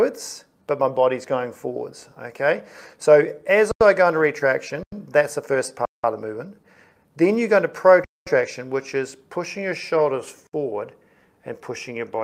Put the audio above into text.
backwards, but my body's going forwards, okay? So as I go into retraction, that's the first part of movement. Then you go into protraction, which is pushing your shoulders forward and pushing your body